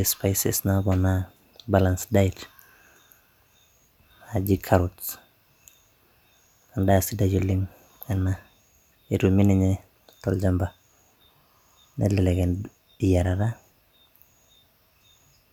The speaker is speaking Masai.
spices naaponaa balanced diet naaji carrots endaa sidai oleng ena etumi ninye tolchamba nelelek eyiarata.